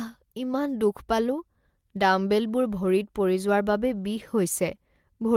ইমান দুখ পালোঁ। ডাম্বেলবোৰ ভৰিত পৰি যোৱাৰ বাবে বিষ হৈছে।